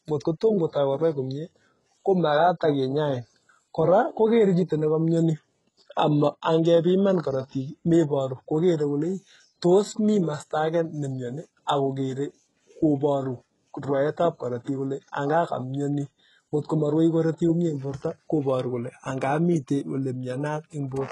konyoset koraa kokere chito nekamnyani angepiman korotik ii mebaruu